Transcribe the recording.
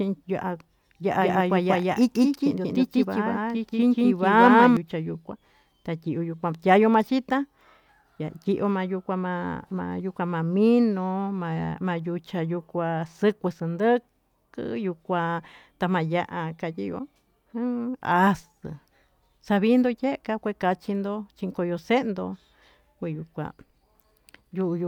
ya'a yukua ya'a ityi tyindo chintyiva chintyiva ma yucha yukua ta tyiyo ma yukua tyayo ma xita tyiyo ma ma ma yukua ma mino ma yucha yukua s+kui s+nd+k+ yukua tama ya'a katyiyo j+ as+ savindo tye'ka kue kachindo chi'i koyo se'do kue yukua yu'u